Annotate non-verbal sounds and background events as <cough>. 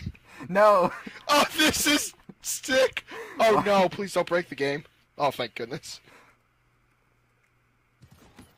<laughs> no. Oh, this is stick. Oh no! Please don't break the game. Oh, thank goodness.